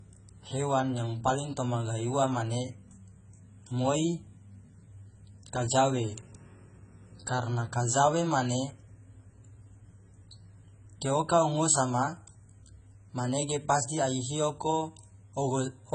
Hewan yang paling to magae uwa mane moi kajawe karna kajawe mane keoka wo ngosama manege pasti ai hioko o